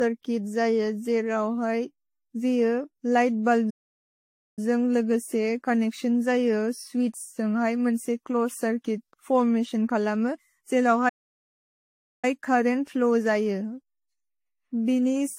Circuit जये। जेरौ है जीर् लिघ्त् बुल्ब् जुन्ग् लगसे चोन्नेच्तिओन् जये। स्वित्छ् जुन्ग् है मन्से च्लोसे चिर्चुइत् फोर्मतिओन् चोलुम्न्। जेरौ है चुर्रेन्त् फ्लोव् जये। भेने